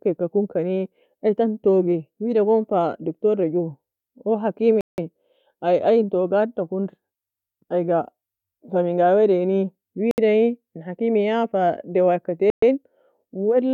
kon kanie, aye tan fa tougie, fa دكتور la goo, oo حكيم ie aye en togad ta konr, aiyga fa men ga awa denie? Wida ei en حكيم fa ya dewa ga tein, wala